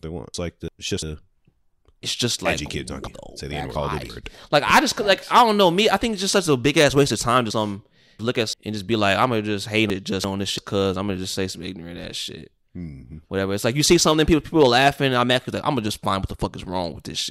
they want. It's just like the. It's just like edgy kids on Call of Duty say the n word. Like I just like I don't know me. I think it's just such a big ass waste of time to look at some and just be like, I'm gonna just hate on this shit just cause I'm gonna just say some ignorant ass shit. Mm-hmm. Whatever. It's like you see something, people people are laughing. I'm actually like, I'm gonna just find what the fuck is wrong with this